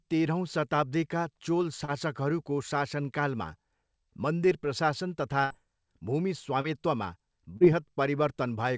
तेह्रौँ शताब्दीका चोल शासकहरूको शासनकालमा मन्दिर प्रशासन तथा भूमि स्वामित्वमा बृहत् परिवर्तन भएको